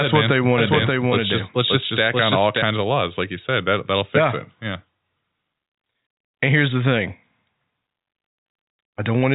said, what man, they want to do. Let's just let's just stack on all kinds of laws, like you said. That that'll fix yeah. it. Yeah. And here's the thing: I don't want